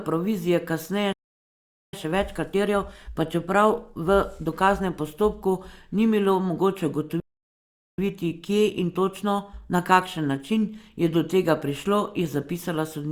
provizije kasneje še večkrat terjal, pa čeprav v dokaznem postopku ni bilo mogoče ugotoviti, kje in točno na kakšen način je do tega prišlo, je zapisala